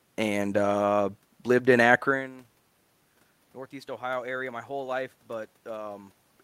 and uh, lived in Akron Northeast Ohio area my whole life, but um, in